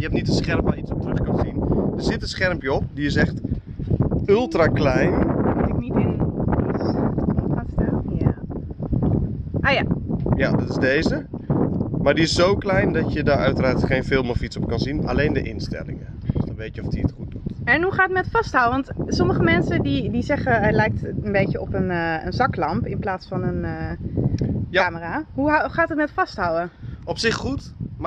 hebt niet een scherm waar je iets op terug kan zien. Er zit een schermpje op die is echt ultra klein. Moet ik niet in Ja. Ah ja. Ja, dat is deze. Maar die is zo klein dat je daar uiteraard geen film of iets op kan zien. Alleen de instellingen weet je of hij het goed doet. En hoe gaat het met vasthouden? Want sommige mensen die, die zeggen het lijkt een beetje op een, eh, een zaklamp in plaats van een eh, camera. Hoe gaat het met vasthouden? Op zich goed, maar